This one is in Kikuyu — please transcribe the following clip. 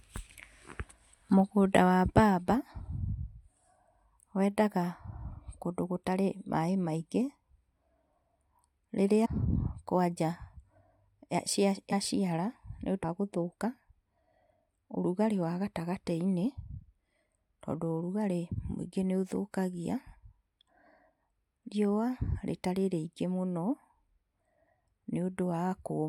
Mũgũnda wa mbamba wendaga kũndũ gũtarĩ maaĩ maingĩ, rĩrĩa kwanja yaciara nĩũndũ gũthũka, ũrugarĩ wa gatagatĩ-inĩ, tondũ ũrugarĩ mũingĩ nĩ ũthũkagia. Riuwa rĩtarĩ rĩingĩ mũno, nĩ ũndũ wa kũũma,